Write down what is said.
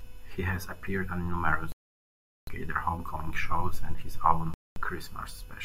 He has appeared on numerous "Gaither Homecoming" shows, and his own Christmas special.